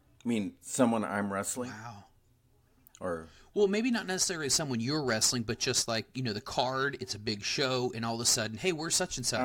I mean, someone I'm wrestling. Wow. Or well, maybe not necessarily someone you're wrestling, but just like you know the card. It's a big show, and all of a sudden, hey, we're such and such,